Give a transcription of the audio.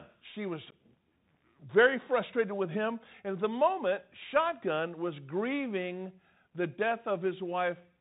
She was very frustrated with him. And at the moment, Shotgun was grieving the death of his wife,